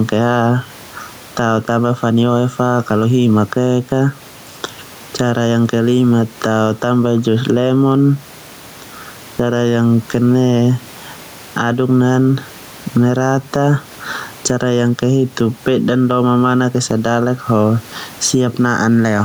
ke a tao tamba fani oe fa kalau hi makeek, cara yang ke lima tao tambah jus lemon, cara yang ke enam tao nan rata basa so na pedan lo mamanak esa dalek ho bisa na'an leo.